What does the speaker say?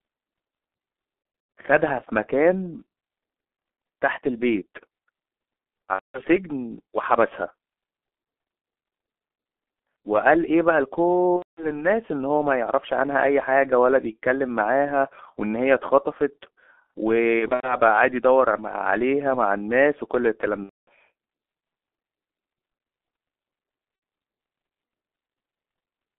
خدها في مكان تحت البيت سجن وحبسها وقال ايه بقى لكل الناس ان هو ما يعرفش عنها اي حاجة ولا بيتكلم معاها وان هي اتخطفت وبقى بقى عادي يدور مع عليها مع الناس وكل الكلام